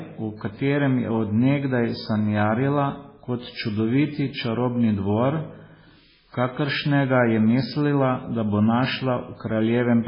o katerem je od nekdaj sanjarila, kot čudoviti čarobni dvor, kakršnega je mislila, da bo našla v Kraljevem